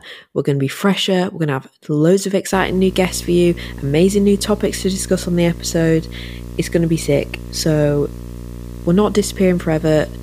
We're going to be fresher. We're going to have loads of exciting new guests for you, amazing new topics to discuss on the episode. It's going to be sick. So we're not disappearing forever.